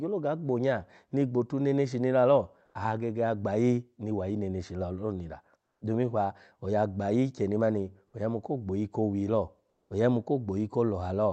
ogyolo oga gbo onya ni gbotu oneneshi ni lalo, agege agbayi ni wayi neneshi lalo, ni la domin kwa oya gbayi ikyeni mani oya yimu ko gboyi kowi lo, yimu ko gboyi ko oloha lo,